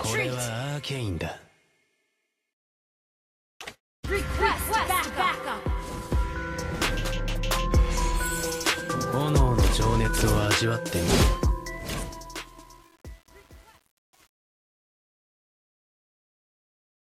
retreat! を味わってみる